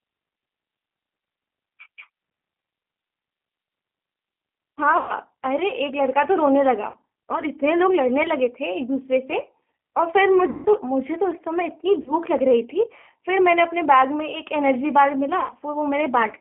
हाँ अरे एक लड़का तो रोने लगा और इतने लोग लड़ने लगे थे एक दूसरे से और फिर मुझे तो मुझे तो उस समय इतनी भूख लग रही थी फिर मैंने अपने बैग में एक एनर्जी बार मिला फिर वो मैंने बांट